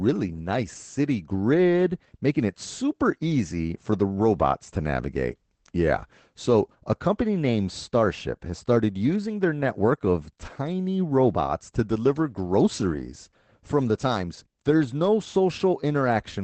really nice city grid, making it super easy for the robots to navigate. Yeah. So, a company named Starship has started using their network of tiny robots to deliver groceries from the Times. There's no social interaction